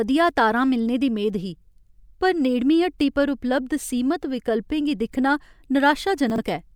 बधिया तारां मिलने दी मेद ही, पर नेड़मीं हट्टी पर उपलब्ध सीमत विकल्पें गी दिक्खना निराशाजनक ऐ।